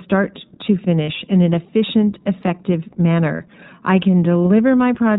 start to finish in an efficient, effective manner. I can deliver my projects